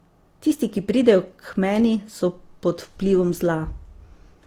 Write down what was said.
Tisti, ki pridejo k meni, so pod vplivom zla.